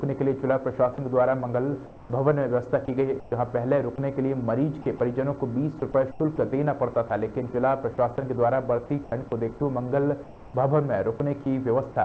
रुकने के लिए जिला प्रशासन द्वारा मंगल भवन में व्यवस्था की गई जहां पहले रुकने के लिए मरीज के परिजनों को बीस रुपये शुल्क देना पड़ता था लेकिन जिला प्रशासन के द्वारा बढ़ती ठंड को देखते हुए मंगल भवन में रुकने की व्यवस्था